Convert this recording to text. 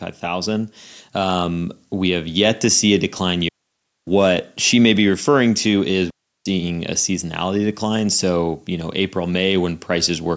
five thousand. Um, we have yet to see a decline year What she may be referring to is seeing a seasonality decline. So you know April May when prices were